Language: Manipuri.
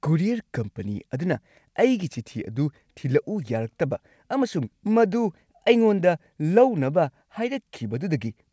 ꯀꯨꯔꯤꯌꯔ ꯀꯝꯄꯅꯤ ꯑꯗꯨꯅ ꯑꯩꯒꯤ ꯆꯤꯊꯤ ꯑꯗꯨ ꯊꯤꯂꯛꯎ ꯌꯥꯔꯛꯇꯕ ꯑꯃꯁꯨꯡ ꯃꯗꯨ ꯑꯩꯉꯣꯟꯗ ꯂꯧꯅꯕ ꯍꯥꯏꯔꯛꯈꯤꯕꯗꯨꯗꯒꯤ